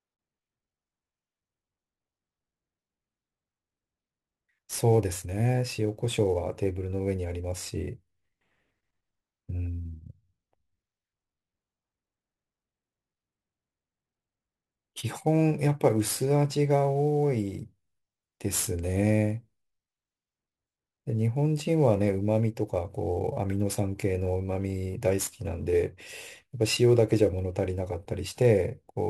そうですね、塩コショウはテーブルの上にありますし、うん、基本やっぱ薄味が多いですね。で日本人はね、旨味とかこうアミノ酸系の旨味大好きなんで、やっぱ塩だけじゃ物足りなかったりして、